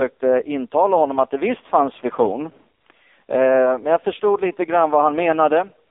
försökte intala honom att det visst fanns vision. Eh, men jag förstod lite grann vad han menade.